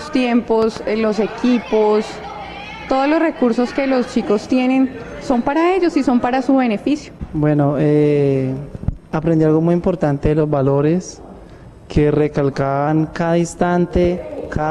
tiempos, eh, los equipos, todos los recursos que los chicos tienen son para ellos y son para su beneficio. Bueno, eh, aprendí algo muy importante de los valores que recalcaban cada instante cada